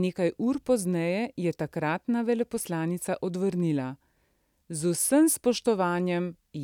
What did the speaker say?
Neka ur pozneje je takratna veleposlanica odvrnila: "Z vsem spoštovanjem,